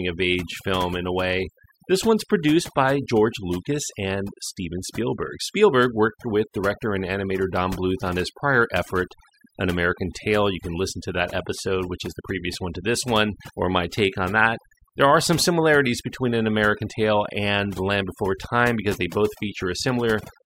of age film in a way. This one's produced by George Lucas and Steven Spielberg. Spielberg worked with director and animator Don Bluth on his prior effort, an American Tail. You can listen to that episode, which is the previous one to this one, for my take on that. There are some similarities between An American Tail and The Land Before Time because they both feature a similar